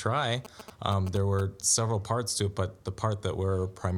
try. Um, there were several parts to it, but the part that we're primarily